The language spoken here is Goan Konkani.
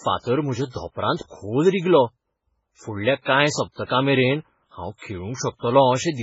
फातर म्हज्या धोंपरांत खोल रिगलो. फुडल्या कांय सप्तकांमेरेन हांव खेळूंक शकतलों अशें